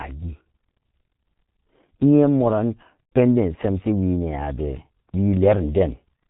kagi nye moran penden semsi we neyabe we lerum den